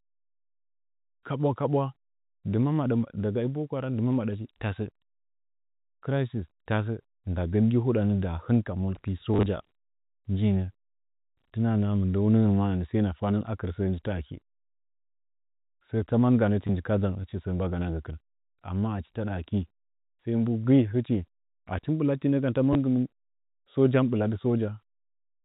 kabwa kabwa daga i boko haram dɨ ma maɗa chi tɚsɚ crisis tasɚ ndagɚn gi huɗan dahɨn kam monkini soja njinɚ tina naha mɨndɚunɚgɚn mwana nɚ sai na fanɚn nggɨ aki sɚ tsaman ganɚ htchi nji kadzang hɨchi sɚ mba gana gɚkin amma achi taɗa aki sai mbu gti hɨchi achi mɨ ɓɨ lati nɚ kam ta mongɨmɨn soja mɨ mbɨla dɨ soja